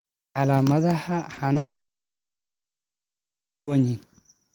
Calaamadaha xanuunka duwan yihiin.